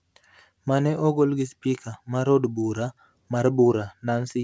mane ogol gi spika mar od bura mar bura, Nancy